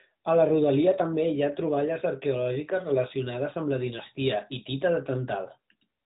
A la rodalia també hi ha troballes arqueològiques relacionades amb la dinastia hitita de Tàntal.